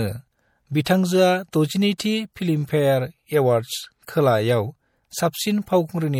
बिथांजोआ 62 थि Filmfare awards (खोला) याव साबसिन फावखुंग्रिनि